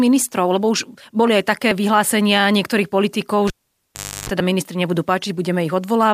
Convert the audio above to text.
ministrov? Lebo už boli aj také vyhlásenia niektorých politikov, teda ministri nebudú páčiť, budeme ich odvolávať.